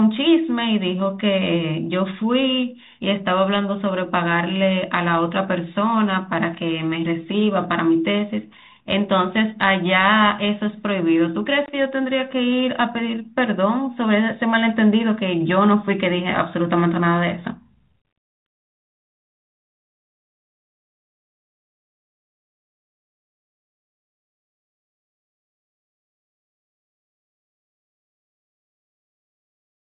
un chisme y dijo que yo fui y estaba hablando sobre pagarle a la otra persona para que me reciba para mi tesis. Entonces, allá eso es prohibido. ¿Tú crees que yo tendría que ir a pedir perdón sobre ese malentendido que yo no fui que dije absolutamente nada de eso?